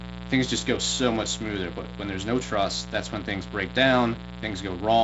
things just go so much smoother. But when there's no trust, that's when things break down, things go wrong.